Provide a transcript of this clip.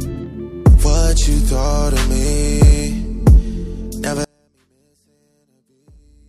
you all to me. Never